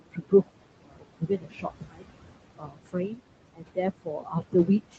to prove uh within a short time uh frame and therefore after which we